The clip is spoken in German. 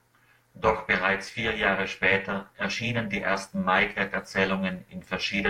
Doch bereits vier Jahre später erschienen die ersten Maigret-Erzählungen in verschiedenen